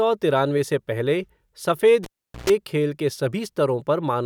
सौ तिरानवे से पहले, सफेद खेल के सभी स्तरों पर मानक